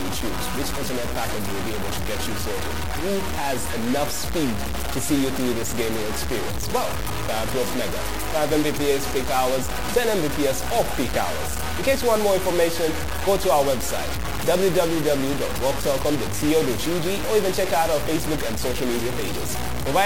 you choose? Which internet package will be able to get you sorted? Who has enough speed to see you through this gaming experience? Well, Fireproof Mega. 5 Mbps peak hours, 10 Mbps off peak hours. In case you want more information, go to our website www.roketelkom.co.ug, or even check out our Facebook and social media pages. But right